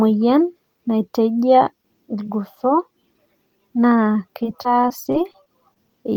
emoyian naitejia irgoso naa keitaasi